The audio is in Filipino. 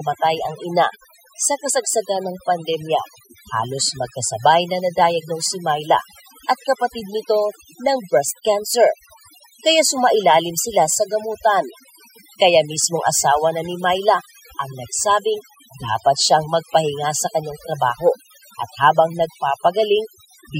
mamatay ang ina. Sa kasagsagan ng pandemya, halos magkasabay na na-diagnose si Myla at kapatid nito ng breast cancer. Kaya sumailalim sila sa gamutan. Kaya mismong asawa na ni Myla ang nagsabing dapat siyang magpahinga sa kanyang trabaho at habang nagpapagaling